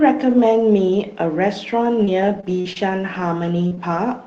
recommend Me A Restaurant near Bishan Harmony Park